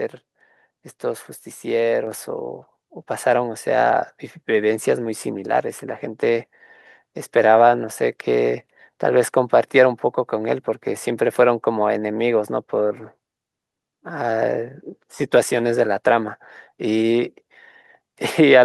ser estos justicieros o, o pasaron, o sea, vi- vivencias muy similares y la gente esperaba, no sé, que tal vez compartiera un poco con él porque siempre fueron como enemigos, ¿no? Por ah, situaciones de la trama y, y a